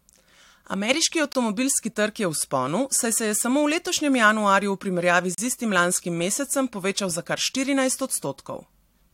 Ameriški avtomobilski trg je v vzponu, saj se je samo v letošnjem januarju v primerjavi z istim lanskim mesecem povečal za kar štirinajst odstotkov.